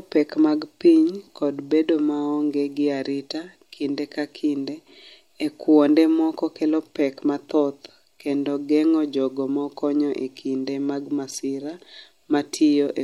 pek mag piny kod bedo maonge gi arita kinde ka kinde ekuonde moko kelo pek mathoth kendo geng'o jogo makony e kinde mag masira matiyo e